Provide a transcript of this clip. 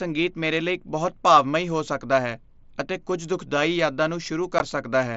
ਸੰਗੀਤ ਮੇਰੇ ਲਈ ਬਹੁਤ ਭਾਵਮਈ ਹੋ ਸਕਦਾ ਹੈ ਅਤੇ ਕੁੱਝ ਦੁੱਖਦਾਈ ਯਾਦਾਂ ਨੂੰ ਸ਼ੁਰੂ ਕਰ ਸਕਦਾ ਹੈ।